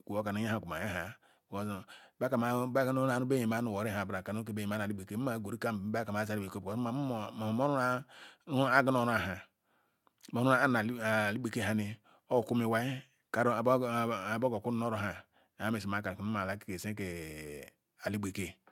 okah nu mah nyahaya nbe akah aru weh nye nu warri hah nbara ma nu ali-gbeke ma moh moh rua rua ah gino rua moh rula-am ni ali-gbeke hani oyo ku iwai kari ibeji okum nu oro hah nya-nhemesi nze keh ali-gbeke.